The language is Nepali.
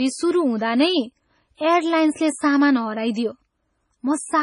सुरु हँदा नै एयरलाइन्सले सामान हराइदियो। म